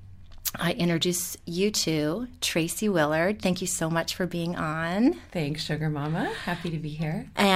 I introduce you to Tracy Willard. Thank you so much for being on. Thanks, Sugar Mama. Happy to be here.